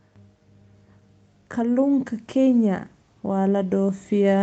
Kalluunka Kenya waa la dhoofiyaa.